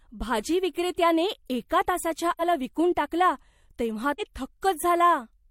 भाजी विक्रेत्याने एका तासाच्या भाजीपाला विकून टाकला तेव्हा थक्कच झाला.